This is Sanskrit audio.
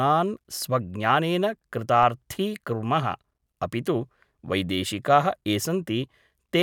जनान् स्वज्ञानेन कृतार्थीकुर्मः अपि तु वैदेशिकाः ये सन्ति ते